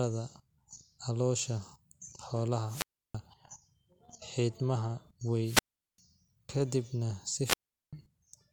marada caloosha xoolaha xidmaha, kadibna si